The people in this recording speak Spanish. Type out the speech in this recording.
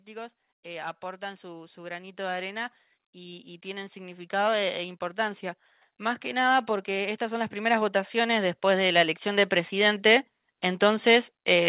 políticos, eh, aportan su, su granito de arena y, y tienen significado e, e importancia. Más que nada porque estas son las primeras votaciones después de la elección de presidente, entonces eh, lo que